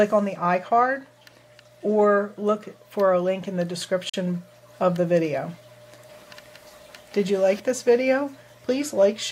click on the iCard or look for a link in the description of the video. Did you like this video? Please like,